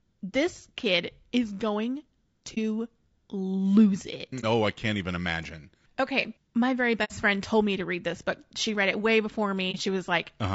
this kid is going to lose it. Oh, I can't even imagine. Okay. My very best friend told me to read this, but she read it way before me. She was like, uh-huh.